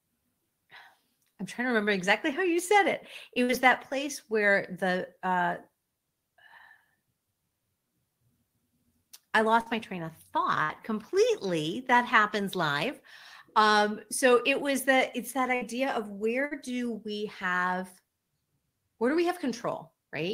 i'm trying to remember exactly how you said it it was that place where the uh i lost my train of thought completely that happens live um, so it was that it's that idea of where do we have where do we have control, right?